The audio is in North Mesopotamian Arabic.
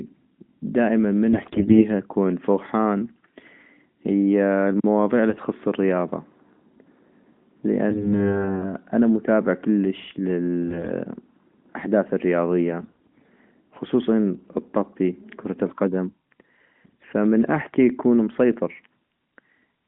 دائما من احكي بيها أكون فغحان - هي المواضيع الي تخص الرياضة ، لان أنا متابع كلش للاحداث الرياضية ، خصوصاً الطبي كرة القدم ، فمن احكي اكون مسيطر